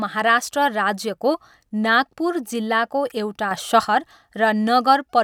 महाराष्ट्र राज्यको नागपुर जिल्लाको एउटा सहर र नगर